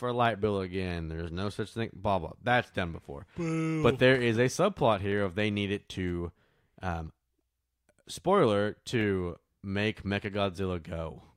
for a light bill again there's no such thing blah blah that's done before Boo. but there is a subplot here of they need it to um spoiler to make mecha godzilla go